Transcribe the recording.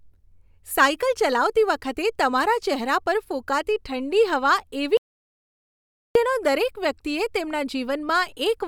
cycle ચલાવતી વખતે તમારા ચહેરા પર ફૂંકાતી ઠંડી હવા એવી જેનો દરેક વ્યક્તિએ તેમના જીવનમાં